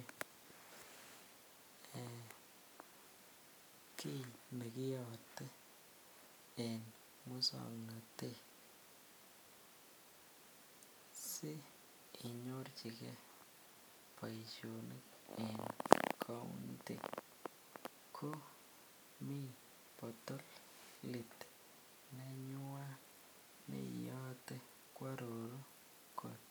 kii nekiyote en muswoknotet sii inyorchike boishonik en county komii potolit nenywan neiyote kwororu kot